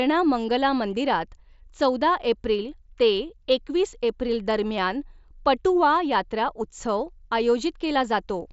पटणा मंगला मंदिरात चौदा एप्रिल ते एकवीस एप्रिल दरम्यान पटुआ यात्रा उत्सव आयोजित केला जातो.